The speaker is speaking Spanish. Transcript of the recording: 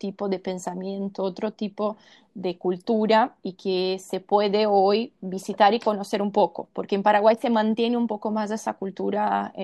tipo de pensamiento, otro tipo de cultura y que se puede hoy visitar y conocer un poco, porque en Paraguay se mantiene un poco más esa cultura